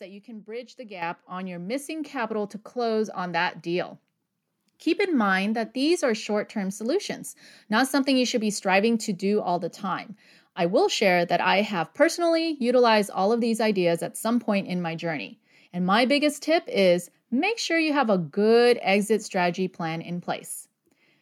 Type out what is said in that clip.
that you can bridge the gap on your missing capital to close on that deal. Keep in mind that these are short term solutions, not something you should be striving to do all the time. I will share that I have personally utilized all of these ideas at some point in my journey. And my biggest tip is make sure you have a good exit strategy plan in place.